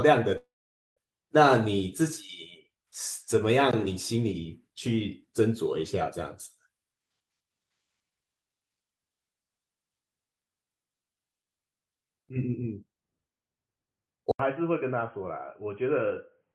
量的那你自己怎么样，你心里去斟酌一下这样子。嗯嗯嗯，我还是会跟他说啦。我觉得，因为